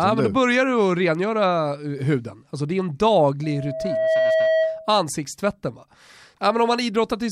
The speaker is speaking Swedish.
ja, som men du? Då börjar du att rengöra eh, huden. Alltså det är en daglig rutin som du ska ha. Ansiktstvätten va. Ja, men om man idrottar till